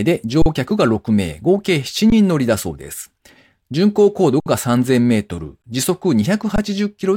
で乗客が6名、合計7人乗りだそうです。巡航高度が3000メートル、時速280キロ